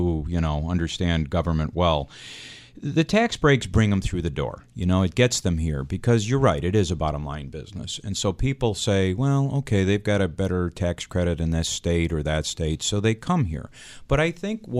who you know understand government well the tax breaks bring them through the door. You know, it gets them here because you're right, it is a bottom line business. And so people say, well, okay, they've got a better tax credit in this state or that state, so they come here. But I think